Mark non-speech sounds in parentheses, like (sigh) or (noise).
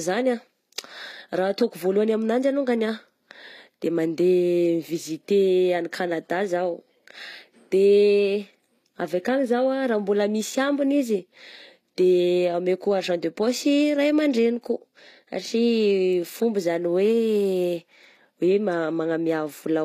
zany ah, (noise) raha ataoko voalohany aminanjy alongany ah de mandeha mivizite any Canada zaho, de avy akany zaho ah raha mbola misy ambiny izy, de ameko argent de poche i ray aman-dreniko satria fomba izany hoe hoe ma-magname a vola